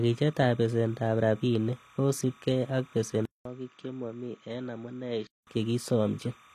Kakichetab besenetab rabinik, ko siibge ak besenwogik che momi en amuneisiek che kiisomchin.